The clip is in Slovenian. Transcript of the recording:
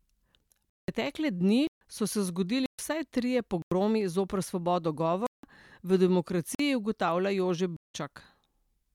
Pretekle dni so se zgodili vsaj trije pogromi zoper svobodo govora, v Demokraciji ugotavlja Jože Biščak.